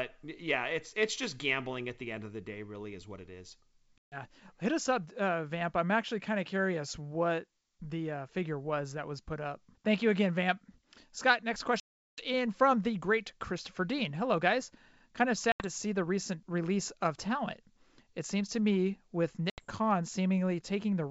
yeah, it's it's just gambling at the end of the day, really, is what it is. Yeah, hit us up, uh, Vamp. I'm actually kind of curious what the uh, figure was that was put up. Thank you again, Vamp. Scott, next question in from the great Christopher Dean. Hello, guys. Kind of sad to see the recent release of talent. It seems to me, with Nick Khan seemingly taking the